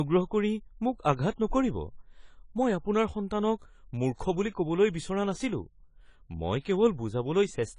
অনুগ্ৰহ কৰি মোক আঘাত নকৰিব। মই আপোনাৰ সন্তানক মূৰ্খ বুলি ক’বলৈ বিচৰা নাছিলো। মই কেৱল বুজাবলৈ চেষ্টা